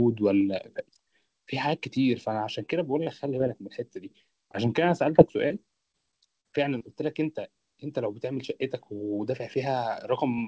ولا في حاجات كتير فانا عشان كده بقول لك خلي بالك من الحته دي عشان كده انا سالتك سؤال فعلا قلت لك انت انت لو بتعمل شقتك ودافع فيها رقم